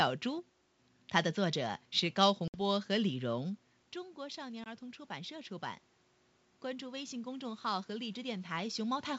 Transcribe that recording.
小猪，它的作者是高洪波和李荣，中国少年儿童出版社出版。关注微信公众号和荔枝电台熊猫太